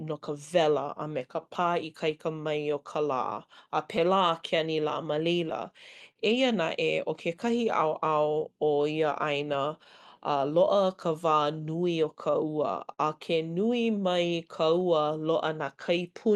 no ka wela a me ka pā ikaika mai o ka lā. A pēlā ke anilā ma leila. Eia naʻe, ʻo kekahi ʻaoʻao o ia ʻāina a loaʻa ka wā nui o ka ua. A ke nui mai ka ua loaʻa nā kaipuni.